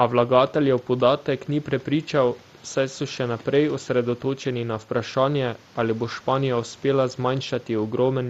A vlagateljev podatek ni prepričal, saj so še naprej osredotočeni na vprašanje, ali bo Španija uspela zmanjšati ogromen